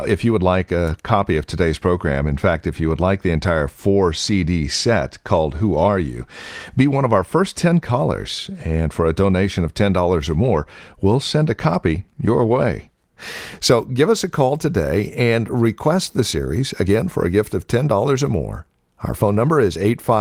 if you would like a copy of today's program, in fact, if you would like the entire four CD set called Who Are You, be one of our first 10 callers, and for a donation of $10 or more, we'll send a copy your way. So give us a call today and request the series, again, for a gift of $10 or more. Our phone number is